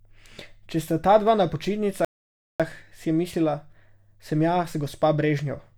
Če sta tadva na počitnicah, si je mislila, sem jaz gospa Brežnjev.